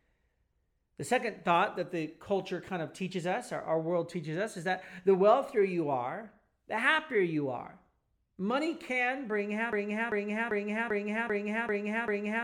The second thought that the culture kind of teaches us, our, our world teaches us, is that the wealthier you are, the happier you are. Money can bring happiness,